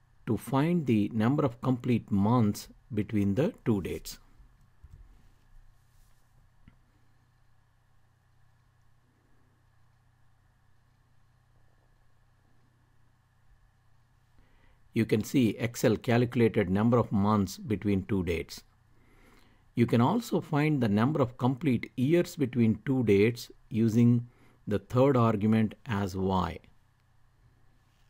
to find the number of complete months between the two dates. You can see Excel calculated number of months between two dates. You can also find the number of complete years between two dates using the third argument as y.